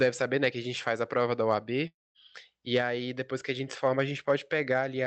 deve saber, né, que a gente faz a prova da OAB, e aí, depois que a gente se forma, a gente pode pegar ali